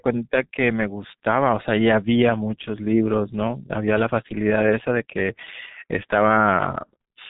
cuenta que me gustaba, o sea, ya había muchos libros, ¿no? Había la facilidad esa de que estaba